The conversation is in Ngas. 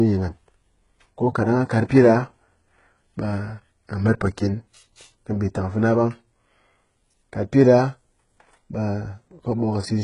mini ghan ko kadang gha kat pidá ɓe a met pokin kɨ mbitang fena ɓang, kat piɗa ɓe kobo sit